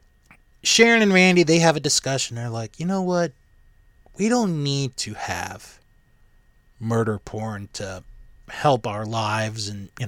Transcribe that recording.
Sharon and Randy, they have a discussion. They're like, you know what? We don't need to have murder porn to help our lives and, you